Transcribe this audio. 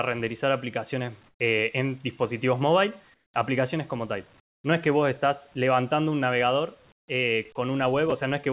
renderizar aplicaciones eh, en dispositivos mobile, aplicaciones como tal. No es que vos estás levantando un navegador eh, con una web, o sea, no es que